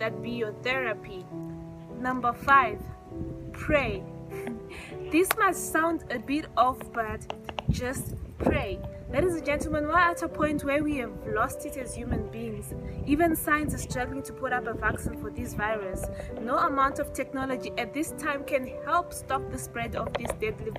that be your therapy. Number five, pray this might sound a bit off, but just pray. Ladies and gentlemen, we're at a point where we have lost it as human beings. Even science is struggling to put up a vaccine for this virus. No amount of technology at this time can help stop the spread of this deadly